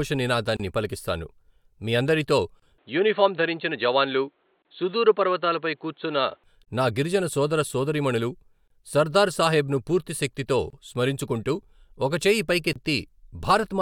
నినాదాన్ని పలికిస్తాను, మీ అందరితో, యూనిఫార్మ్ ధరించిన జవాన్లు, సుదూర పర్వతాలపై కూర్చున్ననా గిరిజన సోదర సోదరీమణులు సర్దార్ సాహెబ్ను పూర్తి శక్తితో స్మరించుకుంటూ ఒక చేయి పైకి ఎత్తి భారత్